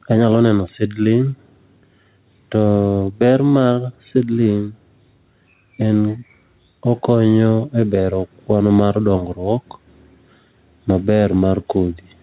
Anyalo neno seedling, to ber mar seedling en okonyo e bero kwan mar dongruok maber mar kodhi.